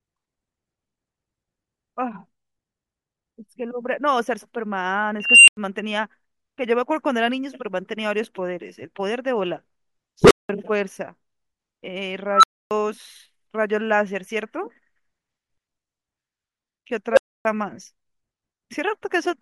dime. Es que el hombre, no, o sea, Superman, es Superman tenía, que yo me acuerdo cuando era niño, Superman tenía varios poderes, el poder de volar, super fuerza, eh, rayos, rayos láser, ¿cierto? ¿Qué otra más? ¿Cierto que esos